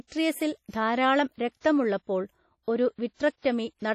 വിട്രിയസിൽ ധാരാളം രക്തം ഉള്ളപ്പോൾ ഒരു വിട്രെക്ടമി